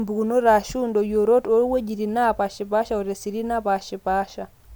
mpukunoto aashu endoyioroto toowuejitin neepaashipaashe o tesirit napaashipaasha